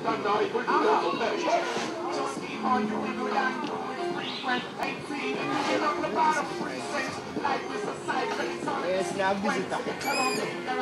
to sit Just keep on doing good frequent Ain't seen it, give up the bottom Life is a cycle, it's Yes, now